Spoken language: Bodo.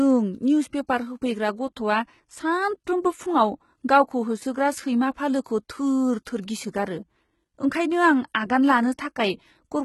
नुदों निउस पेपार होफैग्रा गथ'आ सानफ्रामबो फुंआव गावखौ होसोग्रा सैमा फालोखौ थोर थोर गिसोगारो। ओंखायनो आं आगान लानो थाखाय